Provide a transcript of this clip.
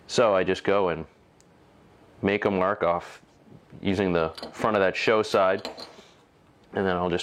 So I just go and make a mark off using the front of that show side and then I'll just